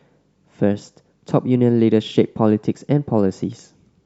first top union leaders shape politics and policies